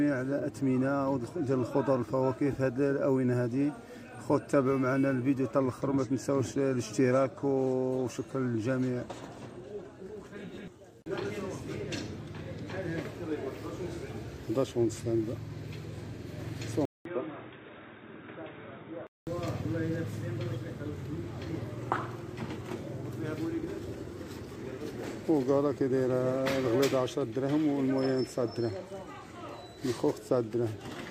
على اثمنه ديال الخضر والفواكه في هذه الاونه هذه خوت تابعوا معنا الفيديو حتى الاخر ما تنساوش الاشتراك وشكرا للجميع داشون ونص هكذا سون بيبا وكارا كي دايره الغليظه 10 دراهم والمويان 9 دراهم الخوخ 9 دراهم